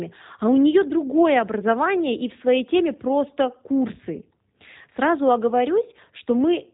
а у нее другое образование и в своей теме просто курсы – Сразу оговорюсь, что мы